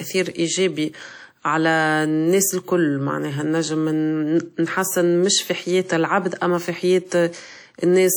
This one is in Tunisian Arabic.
تاثير اجابي على الناس الكل معناها نجم نحسن مش فحياة العبد اما في حياة الناس